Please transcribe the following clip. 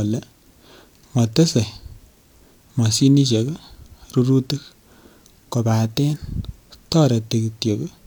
ole motese Moshinishek rurutik kobaten toreti kityo ii